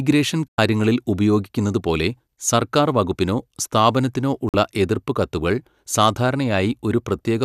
immigration കാര്യങ്ങളിൽ ഉപയോഗിക്കുന്നത് പോലെ സർക്കാർ വകുപ്പിനോ സ്ഥാപനത്തിനോ ഉള്ള എതിർപ്പ് കത്തുകൾ സാധാരണയായി ഒരു പ്രത്യേക